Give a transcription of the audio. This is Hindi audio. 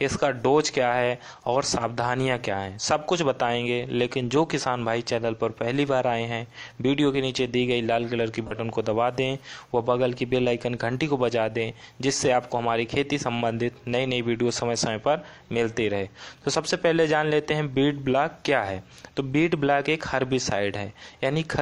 इसका डोज क्या है और सावधानियाँ क्या हैं सब कुछ बताएंगे लेकिन जो किसान भाई चैनल पर पहली बार आए हैं वीडियो के नीचे दी गई लाल कलर की बटन को दबा दें व बगल की बेल आइकन घंटी को बजा दें जिससे आपको हमारी खेती संबंधित नई नई वीडियो समय समय पर मिलती रहे तो सबसे पहले जान लेते हैं बीट ब्लॉक क्या है तो बीट ब्लॉक एक हर्बिसाइड है यानी